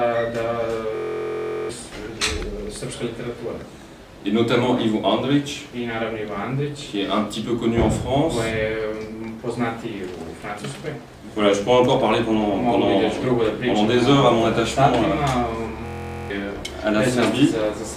Et notamment Ivo Andrić, qui est un petit peu connu en France. je mm, Voilà, je pourrais encore parler pendant, pendant, des heures à mon attachement à, euh, mm, à la Serbie